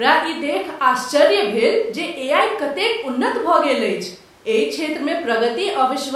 ई देखि आश्चर्य भेल जे एआई कतेक उन्नत भऽ गेल अछि। एहि क्षेत्रमे प्रगति